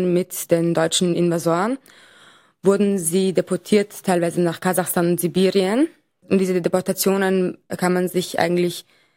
mit den deutschen Invasoren, wurden sie deportiert, teilweise nach Kasachstan und Sibirien. Und diese Deportationen kann man sich eigentlich